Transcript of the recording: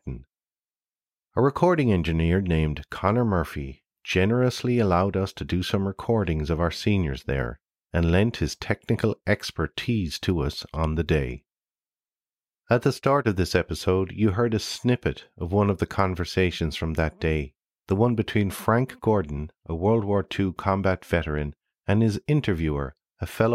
A recording engineer named Connor Murphy generously allowed us to do some recordings of our seniors there and lent his technical expertise to us on the day. At the start of this episode, you heard a snippet of one of the conversations from that day the one between Frank Gordon, a World War II combat veteran, and his interviewer, a fellow